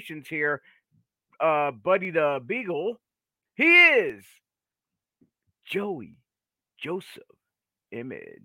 here, uh Buddy the Beagle. He is Joey Joseph Image.